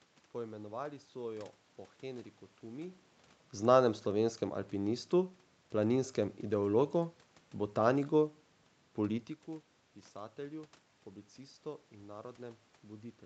Poimenovali so jo po Henriku Tumi, znanem slovenskem alpinistu, planinskem ideologu, botaniku, politiku, pisatelju, publicistu in narodnem buditelju.